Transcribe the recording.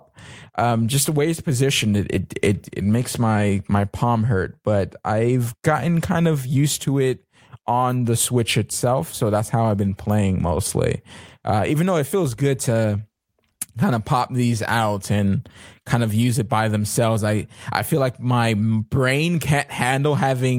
Um, just the way it's positioned, it, it it it makes my my palm hurt, but I've gotten kind of used to it on the Switch itself, so that's how I've been playing mostly. Uh, even though it feels good to kind of pop these out and kind of use it by themselves. I I feel like my brain can't handle having